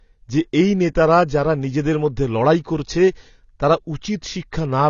যে এই নেতারা যারা নিজেদের মধ্যে লড়াই করছে, তারা উচিৎ শিক্ষা না